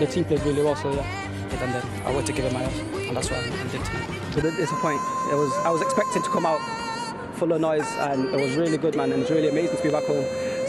the team played really well. So yeah, and then I went to give it my all, and that's what I did. Tonight. So it's a point. It was I was expecting to come out full of noise, and it was really good, man. And it's really amazing to be back home.